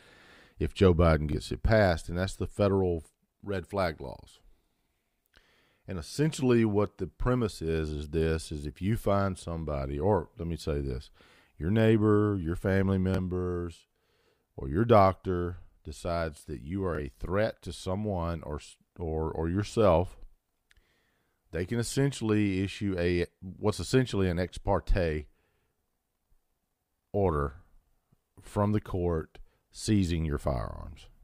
if Joe Biden gets it passed, and that's the federal red flag laws. And essentially, what the premise is is this: is if you find somebody, or let me say this, your neighbor, your family members, or your doctor decides that you are a threat to someone or or or yourself, they can essentially issue a what's essentially an ex parte order from the court seizing your firearms.